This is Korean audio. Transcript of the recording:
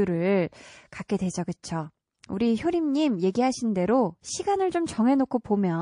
여유를 갖게 되죠. 그쵸? 우리 효림님 얘기하신 대로 시간을 좀 정해놓고 보면